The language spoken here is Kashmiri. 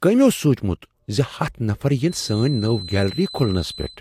کٔمۍ اوس سونٛچمُت زِ ہَتھ نفر یِن سٲنۍ نٔو گیلری کُھلنس پیٹھ۔